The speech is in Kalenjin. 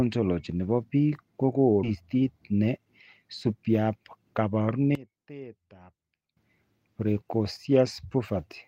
Ontology ne po biik ko konu listit ne subiap kaabarunetap Precocious puberty.